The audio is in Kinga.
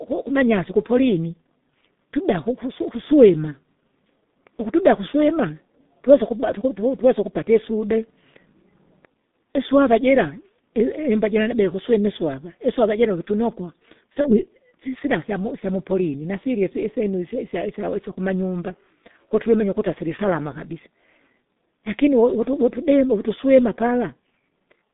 kumanyasikupolini, twibea kukusu kuswima, ukutubea kuswima, tuwesa ukuba tukutuku tuwesa isude. Iswava jira i- i- mbwa jira nabe kuswima iswava, iswava jira ukitunokwa, sabwi sisila syamu- syamupolini nasirye seisenu isya- isya- isyakumanyumba, kutuluminye ukuta asilisalama kabisa. Lakini uvu- uvu- vutudima ukutuswima pala,